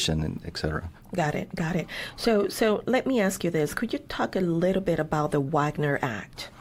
and et cetera. Got it, got it. So, so let me ask you this: Could you talk a little bit about the Wagner Act?